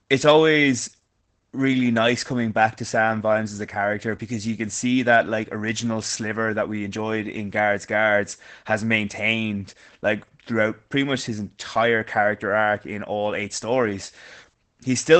it's always really nice coming back to Sam Vimes as a character because you can see that like original sliver that we enjoyed in Guards Guards has maintained like throughout pretty much his entire character arc in all eight stories. He's still